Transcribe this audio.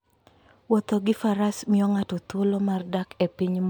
Wuotho gi Faras miyo ng'ato thuolo mar dak e piny